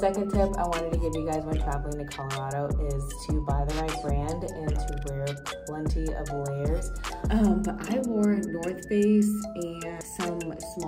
second tip I wanted to give you guys when traveling to Colorado is to buy the right brand and to wear plenty of layers. Um, but I wore North Face and some small